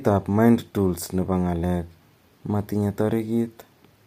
ab Mind Tools nebo ng'alek , matinye tarikit